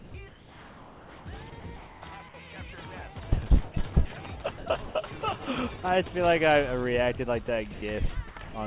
I just feel like I reacted like that gif on